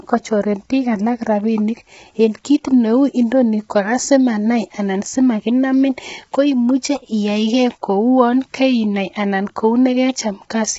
kocheren pik alak rabinik en kit neu nino kora simanai anan simakinamin koimuche iyai ke kouan kainai anan kou nekecham kasit